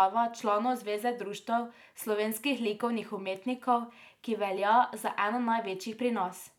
članov Zveze društev slovenskih likovnih umetnikov, ki velja za eno največjih pri nas.